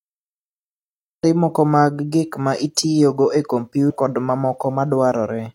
moko mag gik ma itiyogo e kompyuta kod mamoko madwarore.